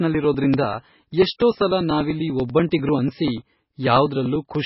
ಯು.ಎಸ್.ನಲ್ಲಿರೋದ್ರಿಂದ ಎಷ್ಟೋ ಸಲ ನಾವಿಲ್ಲಿ ಒಬ್ಬಂಟಿಗ್ರು ಅನ್ಸಿ ಯಾವುದ್ರಲ್ಲೂ